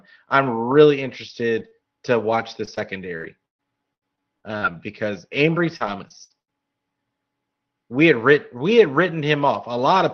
I'm really interested to watch the secondary um, because Ambry Thomas. We had writ- we had written him off. A lot of